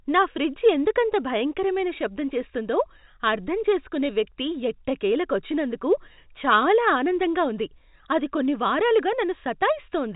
నా ఫ్రిజ్ ఎందుకంత భయంకరమైన శబ్దం చేస్తోందో అర్థం చేసుకునే వ్యక్తి ఎట్టకేలకు వచ్చినందుకు చాలా ఆనందంగా ఉంది, అది కొన్ని వారాలుగా నన్ను సతాయిస్తోంది!